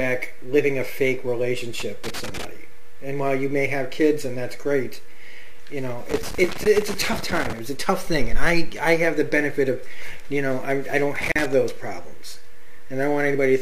back living a fake relationship with somebody. And while you may have kids and that's great, you know, it's it's it's a tough time. It was a tough thing and I I have the benefit of, you know, I I don't have those problems. And I don't want anybody to